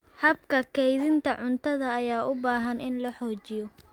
Habka kaydinta cuntada ayaa u baahan in la xoojiyo.